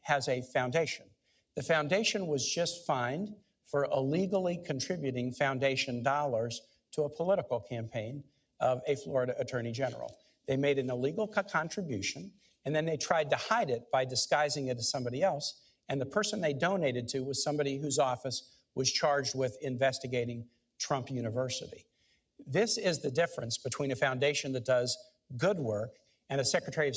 has a foundation. The foundation was just fined for illegally contributing foundation dollars to a political campaign of a Florida attorney general. They made an illegal contribution and then they tried to hide it by disguising it as somebody else. And the person they donated to was somebody whose office was charged with investigating Trump University. This is the difference between a foundation that does good work and a Secretary of